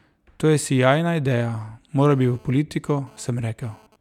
To je sijajna ideja, moral bi v politiko, sem rekel.